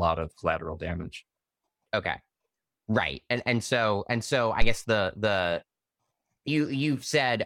lot of collateral damage. Okay. Right. And and so and so I guess the the you you've said,